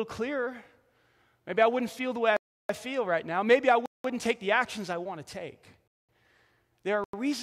clearer. Maybe I wouldn't feel the way I feel right now. Maybe I wouldn't take the actions I want to take. There are reasons